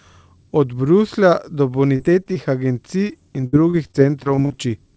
Od Bruslja do bonitetnih agencij in drugih centrov moči.